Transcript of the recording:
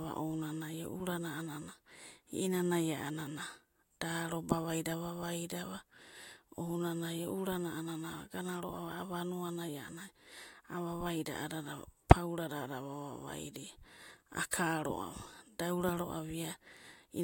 ana ounanai, e'u uranana ieinana a'anana daroba vaida ava vaida ounanai e'u urana vaganaroa a'a vanuanai avavaidava a'adada oauradada vavavaida karoava, da'urava va